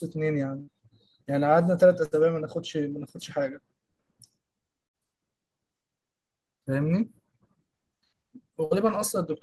اتنين يعني يعني قعدنا تلات اسابيع ما ناخدش ما ناخدش حاجه فاهمني وغالبا اصلا الدكتور